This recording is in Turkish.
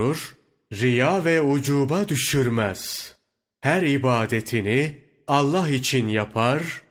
korur riya ve ucuba düşürmez. Her ibadetini Allah için yapar,